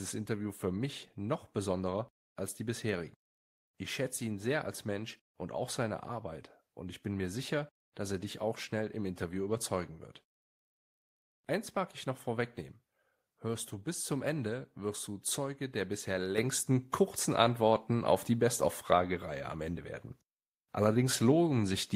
Interview für mich noch besonderer als die bisherigen. Ich schätze ihn sehr als Mensch und auch seine Arbeit und ich bin mir sicher, dass er dich auch schnell im Interview überzeugen wird. Eins mag ich noch vorwegnehmen. Hörst du bis zum Ende, wirst du Zeuge der bisher längsten kurzen Antworten auf die Best-of-Fragereihe am Ende werden. Allerdings lohnen sich